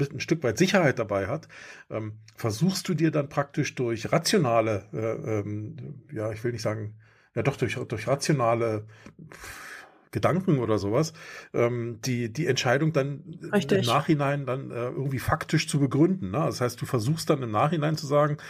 ein Stück weit Sicherheit dabei hat, ähm, versuchst du dir dann praktisch durch rationale, äh, ähm, ja, ich will nicht sagen, ja doch durch, durch rationale, pff, Gedanken oder sowas, ähm, die, die Entscheidung dann Richtig. im Nachhinein dann äh, irgendwie faktisch zu begründen. Ne? Das heißt, du versuchst dann im Nachhinein zu sagen,